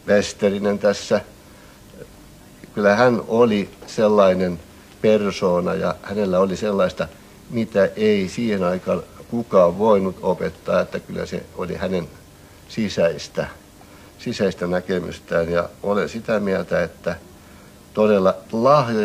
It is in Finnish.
Westerinen tässä. Kyllä hän oli sellainen persoona ja hänellä oli sellaista, mitä ei siihen aikaan kukaan voinut opettaa, että kyllä se oli hänen sisäistä, sisäistä näkemystään. Ja olen sitä mieltä, että todella lahjoja